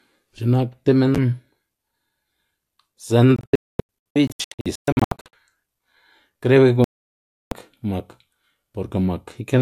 X̱i'k nak tib minn zën tib bi'ch y sti mak kreo ke gu'n mak porke mak ikenap